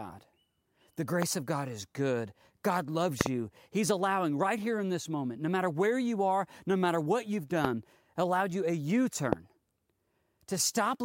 God. The grace of God is good. God loves you. He's allowing right here in this moment, no matter where you are, no matter what you've done, allowed you a U turn to stop